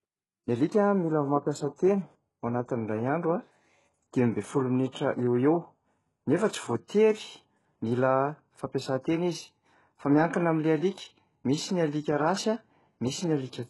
Ny alika mila mampiasan-tena ao anatin'indray andro a, dimy amby folo minitra eoeo nefa tsy voatery mila fampiasan-tena izy fa miankina am'le alika misy ny alika race a, misy ny alika